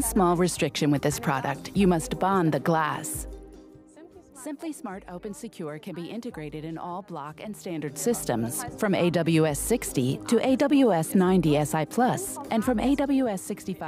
small restriction with this product. You must bond the glass. Simply Smart Open Secure can be integrated in all block and standard systems, from AWS 60 to AWS 90 SI Plus, and from AWS